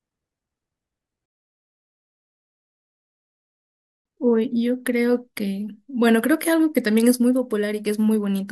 Uy, yo creo que, bueno, creo que algo que también es muy popular y que es muy bonito